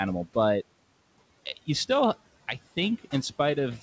animal, but you still I think in spite of